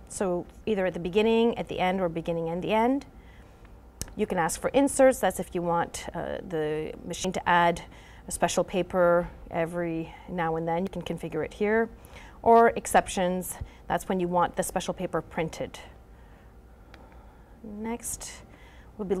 so either at the beginning, at the end, or beginning and the end. You can ask for inserts, that's if you want uh, the machine to add a special paper every now and then, you can configure it here. Or exceptions, that's when you want the special paper printed. Next, we'll be